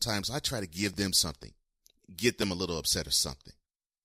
sometimes, I try to give them something, get them a little upset or something.